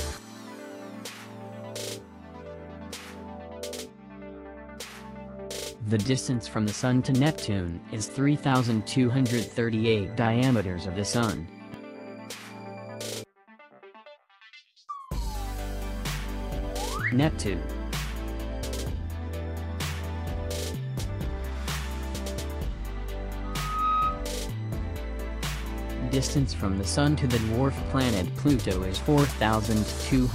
The distance from the Sun to Neptune is 3,238 diameters of the Sun. Neptune. Distance from the Sun to the dwarf planet Pluto is 4,269